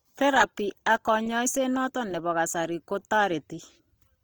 therapy ak kanyaiset noton nebo kasari ko tareti